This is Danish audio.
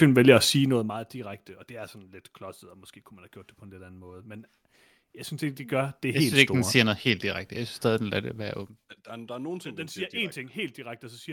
film vælger at sige noget meget direkte, og det er sådan lidt klodset, og måske kunne man have gjort det på en lidt anden måde. Men jeg synes ikke, de gør det helt store. Jeg synes ikke, store. den siger noget helt direkte. Jeg synes stadig, den lader det være åben. Der, der er nogen ting, den, den siger, siger en ting helt direkte, og så siger